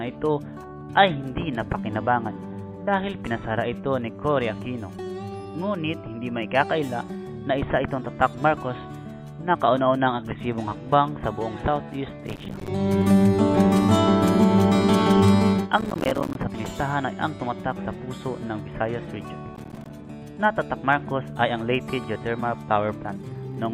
na ito ay hindi napakinabangan dahil pinasara ito ni Cory Aquino. Ngunit hindi may kakaila na isa itong tatak Marcos na kauna-unang agresibong hakbang sa buong Southeast Asia. Ang numero ng sa listahan ay ang tumatak sa puso ng Visayas region na Marcos ay ang Leyte Geothermal Power Plant noong